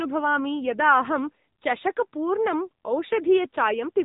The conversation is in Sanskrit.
अनुभवामि यदा अहम् चषकपूर्णम् ओषधीयचायं